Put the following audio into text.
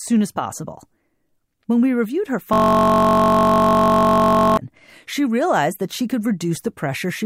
soon as possible. When we reviewed her cushion, she realized that she could reduce the pressure she